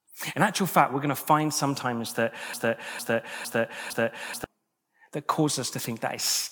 In actual fact, we're going to find sometimes that that causes us to think that is